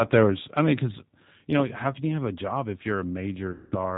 there was i mean because you know how can you have a job if you're a major star